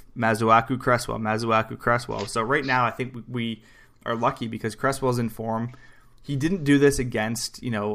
Masuaku Cresswell, Masuaku Cresswell. So right now, I think we are lucky because Cresswell's in form. He didn't do this against you know